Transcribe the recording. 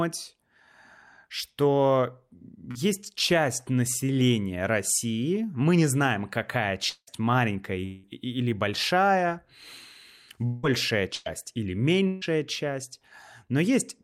что есть часть населения России, мы не знаем, какая часть, маленькая или большая, большая часть или меньшая часть, но есть